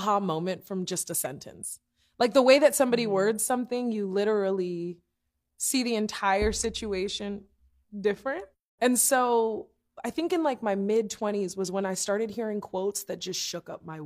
moment from just a sentence. Like the way that somebody mm-hmm. words something, you literally see the entire situation different. And so I think in like my mid 20s was when I started hearing quotes that just shook up my